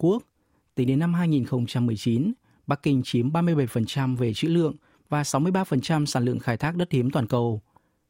Quốc. Tính đến năm 2019, Bắc Kinh chiếm 37% về trữ lượng và 63% sản lượng khai thác đất hiếm toàn cầu.